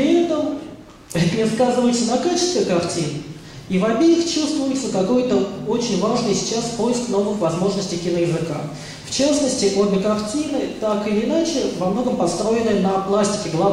при этом это не сказывается на качестве картин, и в обеих чувствуется какой-то очень важный сейчас поиск новых возможностей киноязыка. В частности, обе картины так или иначе во многом построены на пластике главных